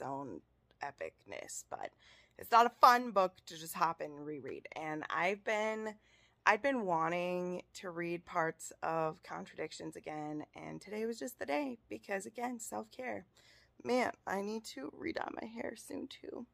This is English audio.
own epicness, but it's not a fun book to just hop in and reread. And I've been I'd been wanting to read parts of Contradictions again, and today was just the day because again, self-care. Man, I need to redye my hair soon too.